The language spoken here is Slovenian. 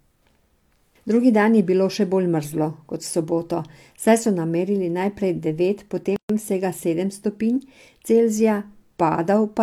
Drugi dan je bilo še bolj mrzlo, kot v soboto, saj so namerili najprej devet, potem vsega sedem stopinj Celzija, padal